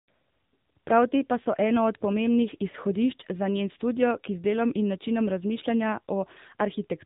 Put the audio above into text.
Prav te pa so eno od pomembnih izhodišč za njen studio, ki z delom in načinom razmišljanja o arhitekturi